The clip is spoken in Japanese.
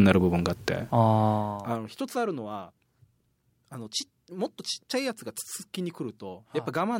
になる部分があってあの一つあるのはあのちもっとちっちゃいやつがつつきにくると、やっぱ我